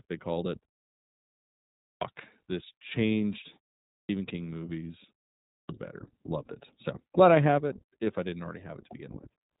they called it. Fuck, this changed Stephen King movies the better. Loved it. So glad I have it if I didn't already have it to begin with.